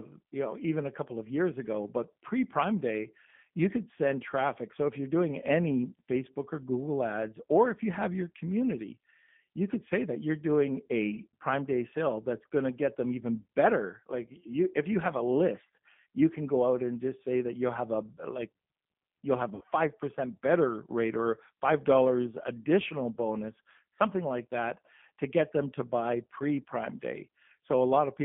you know even a couple of years ago but pre prime day you could send traffic so if you're doing any facebook or google ads or if you have your community you could say that you're doing a prime day sale that's going to get them even better like you if you have a list you can go out and just say that you'll have a like you'll have a 5% better rate or $5 additional bonus, something like that, to get them to buy pre Prime Day. So a lot of